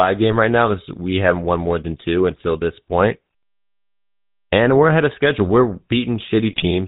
five game right now. This we haven't won more than two until this point, and we're ahead of schedule. We're beating shitty teams.